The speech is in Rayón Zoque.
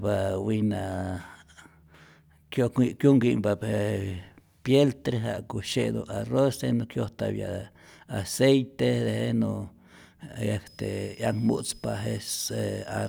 wina kyoky kyunhki'mpa'p je pyeltre ja'ku syetu arroz, jenä kyojtapya aceite, tejenä este 'yakmutzpa este je